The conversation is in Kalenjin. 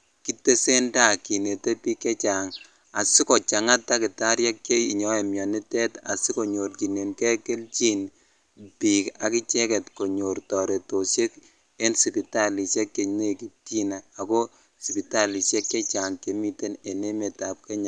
kitesentaa kinete biik chechang asikochang'a takitariek chenyoe mionitet sikonyorchineng'e kelchin biik ak icheket konyor toretoshek en sipitalishek chenekityin ak ko sipitalishek chechang chemiten en emetab Kenya